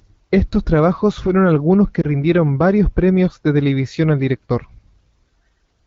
Estos trabajos fueron algunos que rindieron varios premios de televisión al director.